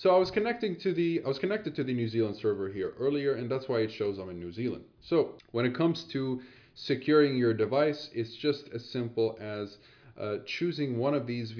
So I was connecting to the I was connected to the New Zealand server here earlier, and that's why it shows I'm in New Zealand. So when it comes to securing your device. It's just as simple as uh, choosing one of these